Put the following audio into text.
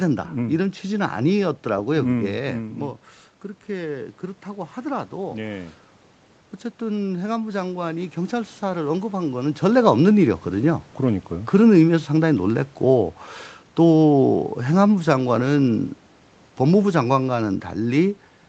된다 음. 이런 취지는 아니었더라고요 그게 음, 음, 뭐 그렇게 그렇다고 하더라도 네. 어쨌든 행안부 장관이 경찰 수사를 언급한 거는 전례가 없는 일이었거든요. 그러니까요. 그런 의미에서 상당히 놀랬고 또 행안부 장관은 법무부 장관과는 달리